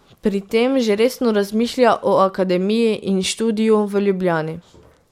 Pri tem že resno razmišlja o akademiji in študiju v Ljubljani.